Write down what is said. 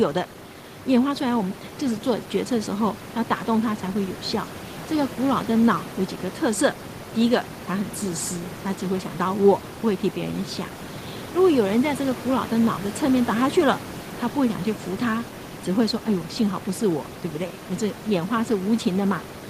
有的。演化出来，我们就是做决策的时候要打动它才会有效。这个古老的脑有几个特色？第一个，他很自私，他只会想到我，不会替别人想。如果有人在这个古老的脑的侧面倒下去了。他不会想去扶他，只会说：“哎呦，幸好不是我，对不对？”因为这演化是无情的嘛。